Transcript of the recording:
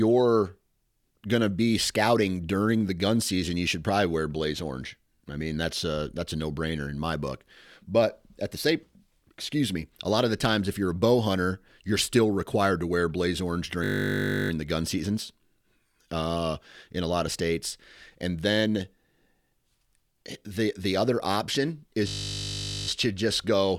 you're gonna be scouting during the gun season, you should probably wear blaze orange. I mean, that's a that's a no brainer in my book. But at the same, excuse me, a lot of the times if you're a bow hunter, you're still required to wear blaze orange during the gun seasons. Uh, in a lot of states, and then the the other option is to just go,